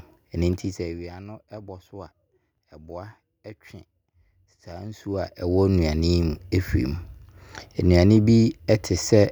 Ɛno nti awia no bɔ so a, ɛboa twe saa nsuo a ɛwɔ nnuane yi mu firi mu. Nnuane bi ɛte sɛ,